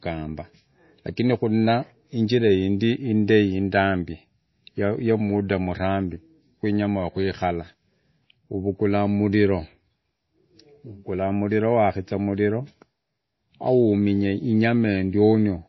mugamba lakini kuri na injira yindi indai ya muda murambi ya inyama kwikara uvakura muriro wakiza muriro auminya inyama yego ndiono